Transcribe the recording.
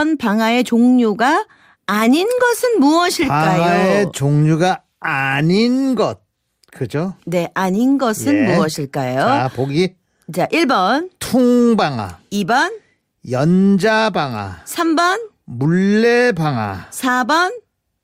았 방아의 종류가 아닌 것은 무엇일까요? 방아의 종류가 아닌 것. 그죠? 네, 아닌 것은 예. 무엇일까요? 자, 보기. 자, 1번. 퉁방아. 2번. 연자방아. 3번. 물레방아. 4번.